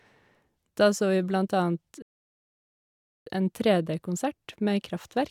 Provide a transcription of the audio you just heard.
Da så vi blant annet en 3D-konsert med Kraftwerk.